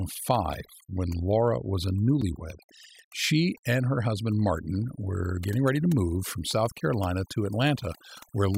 2005 when Laura was a newlywed. She and her husband Martin were getting ready to move from South Carolina to Atlanta, where